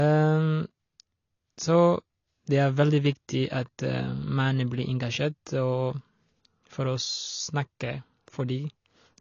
Så det er veldig viktig at man blir engasjert å for å snakke, fordi